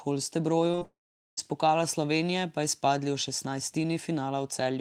Holstebroju, iz pokala Slovenije pa izpadli v šestnajstini finala v Celju.